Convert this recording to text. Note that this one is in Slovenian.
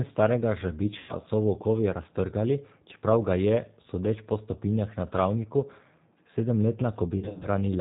starega žrebička so volkovi raztrgali, čeprav ga je, sodeč po stopinjah na travniku, sedemletna kobila branila.